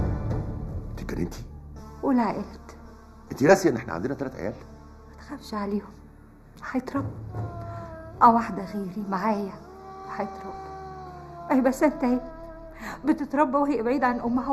انت اتجننتي؟ قول عقلت انت ناسيه ان احنا عندنا ثلاث عيال؟ ما تخافش عليهم هيتربوا اه واحده غيري معايا هيتربوا اي بس انت ايه بتتربى وهي بعيده عن امها